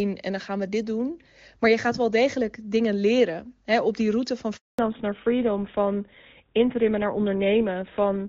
en dan gaan we dit doen. Maar je gaat wel degelijk dingen leren. Hè? Op die route van freelance naar freedom, van interimen naar ondernemen, van